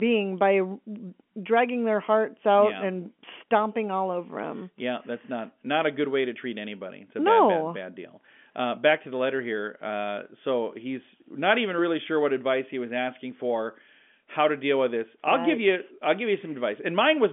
being by dragging their hearts out yeah. and stomping all over them. Yeah, that's not not a good way to treat anybody. It's a no. bad, bad, bad deal. Uh, back to the letter here. Uh, so he's not even really sure what advice he was asking for, how to deal with this. I'll give you I'll give you some advice. And mine was